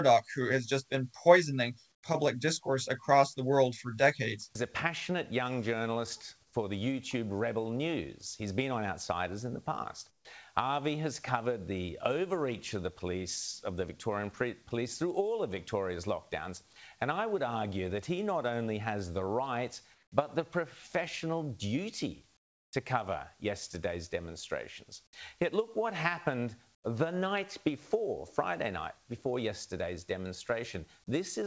Murdoch, who has just been poisoning public discourse across the world for decades. He's a passionate young journalist for the YouTube Rebel News. He's been on Outsiders in the past. Avi has covered the overreach of the police, of the Victorian police, through all of Victoria's lockdowns. And I would argue that he not only has the right, but the professional duty to cover yesterday's demonstrations. Yet look what happened the night before, Friday night, before yesterday's demonstration. This is